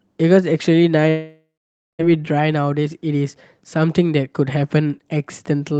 actually night extremely dry nowadays it is something that could happened accidentally